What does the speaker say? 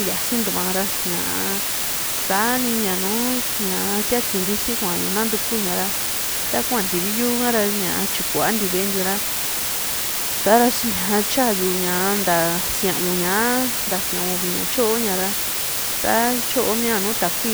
yasintua ra ña sa´ni ña nùù ña siaki ntisi kuayu nantukuña ra takua ntivi yúu hara ñaa tyikua ntiu ve´e nbtiu ra sa´ra tyayu ña nta sia´un ña a nta sia´un uvi ña tyo ña ra sa tyomía nu takui